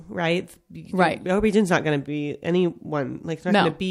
right right obgyn's not gonna be anyone like they're not no. gonna be